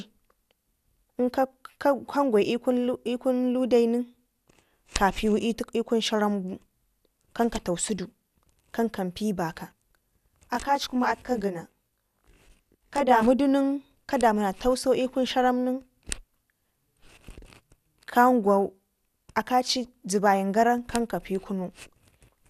inkagwe ikun ikun ikun ludayu nen kapiwu ikun dlaramgu kanka tausudu kan kanpi baka akaci kuma atka gɘna kadamudu nen ka damuna tauso ikun dlaramgu nen kan gwau akaci zebayin garan kankapi kunu